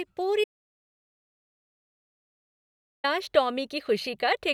पूरी अभिलाष टॉमी की खुशी का